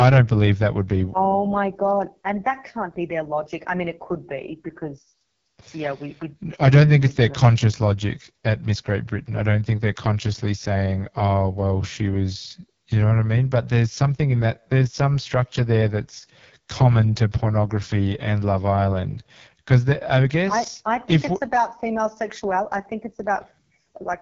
I don't believe that would be. Oh my God. And that can't be their logic. I mean, it could be because so yeah, we. we I don't think it's their conscious logic at Miss Great Britain. I don't think they're consciously saying, "Oh, well, she was." You know what I mean? But there's something in that. There's some structure there that's common to pornography and Love Island, because I guess I, I think it's about female sexuality. I think it's about like